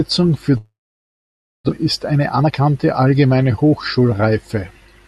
für ist eine anerkannte allgemeine Hochschulreife.